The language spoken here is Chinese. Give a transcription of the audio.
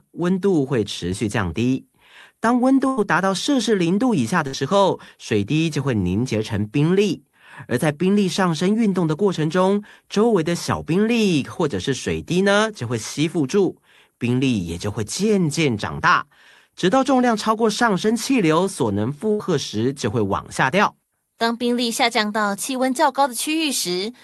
温度会持续降低。当温度达到摄氏零度以下的时候，水滴就会凝结成冰粒。而在冰粒上升运动的过程中，周围的小冰粒或者是水滴呢就会吸附住，冰粒也就会渐渐长大，直到重量超过上升气流所能负荷时，就会往下掉。当冰粒下降到气温较高的区域时，